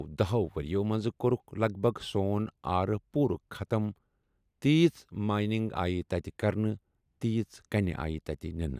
دَہٮ۪و ؤریو منٛز کوٚرُکھ لگ بگ سون آر پوٗرٕ خَتٕم تیٖژ مایِنِنٛگ آیہِ تَتہِ کَرنہٕ تیٖژ کَنہِ آے تَتہِ نِنہٕ